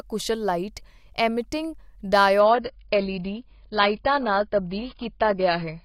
ਕੁਸ਼ਲ light emitting diode LED ਲਾਈਟਾਂ ਨਾਲ ਤਬਦੀਲ ਕੀਤਾ ਗਿਆ ਹੈ।